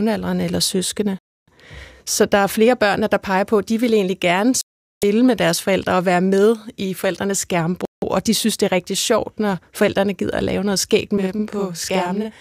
jævnaldrende eller søskende. Så der er flere børn, der peger på, at de vil egentlig gerne spille med deres forældre og være med i forældrenes skærmbrug, og de synes, det er rigtig sjovt, når forældrene gider at lave noget skægt med dem på skærmene.